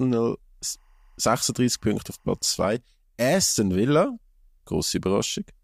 36 Punkte auf Platz 2. Aston Villa, große Überraschung,